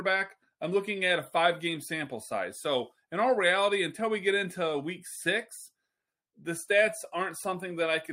quarterback, I'm looking at a five game sample size. So, in all reality, until we get into week six, the stats aren't something that I can